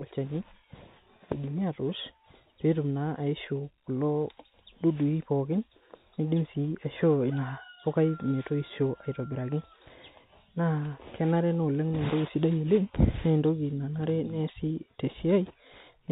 olchani peetumi atoosh peetum naa aishuu kulo dudui pookin nidim sii aishoo ina pukai metoisho aitobiraki. Naa kenare naa oleng naa etoki sidai oleng naa etoki nanare neasi te siai